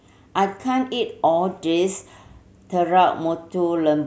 I can't eat all these Telur Mata Lembu